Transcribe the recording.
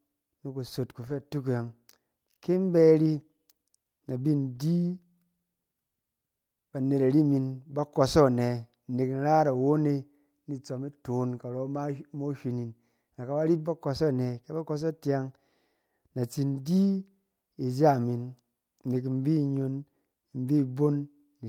ni kusot atuk e yɔng. Ki in bɛ ari, na bi di- banet ari min kɔsɔ anɛ? Nɛk in ra yit awon e ni tsɔm itoon karɔ mamo hywining. Na ka ba rip ba kɔsɔ anɛ? Ke ba kɔsɔ kyang, na tsin di ija min, nɛk in bi nyon, in bi íbon ni